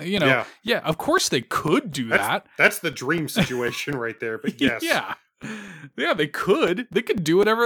You know, yeah, yeah of course they could do that's, that. That's the dream situation right there. But yes, yeah yeah, they could. They could do whatever